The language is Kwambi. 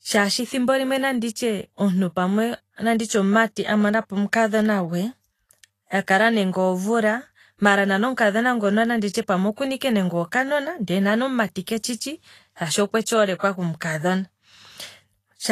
shaashi thimbo limwe omuntu nanditye omumati amonapo omukadhona gwe, ya kala nande omvula maala mboli omukadhona ngono okuna nande okanona, ndee nani omumati ketshitshi okwetshi olekwa komukadhona,